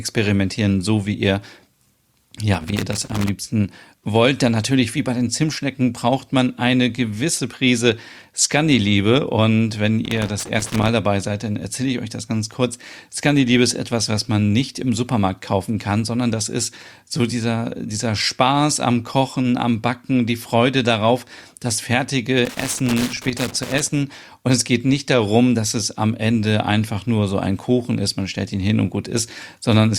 rumexperimentieren, so wie ihr ja, wie ihr das am liebsten wollt, dann natürlich wie bei den Zimtschnecken braucht man eine gewisse Prise Scandi-Liebe. Und wenn ihr das erste Mal dabei seid, dann erzähle ich euch das ganz kurz. Scandi-Liebe ist etwas, was man nicht im Supermarkt kaufen kann, sondern das ist so dieser, dieser Spaß am Kochen, am Backen, die Freude darauf, das fertige Essen später zu essen. Und es geht nicht darum, dass es am Ende einfach nur so ein Kuchen ist, man stellt ihn hin und gut ist, sondern es